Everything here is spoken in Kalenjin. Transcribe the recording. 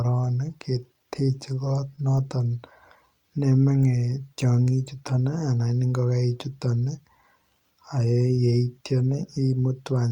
korong keteche kot noton nemenge tyokin chuton nii anan ingokaik chuton Nii ak yeityo imutu anch